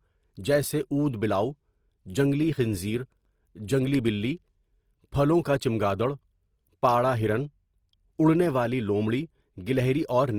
جیسے اود بلاؤ، جنگلی خنزیر، جنگلی بلی، پھلوں کا چمگادڑ، پاڑہ ہرن، اڑنے والی لومڑی، گلہری اور